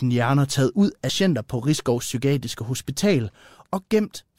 hjerner taget ud af patienter på Rigskovs Psykiatriske Hospital og gemt